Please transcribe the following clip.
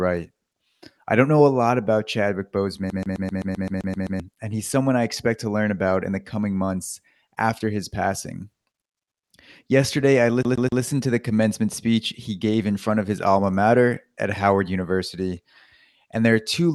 right. I don't know a lot about Chadwick Boseman, and he's someone I expect to learn about in the coming months after his passing. Yesterday, I listened to the commencement speech he gave in front of his alma mater at Howard University, and there are two